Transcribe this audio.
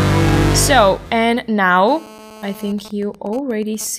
So, and now I think you already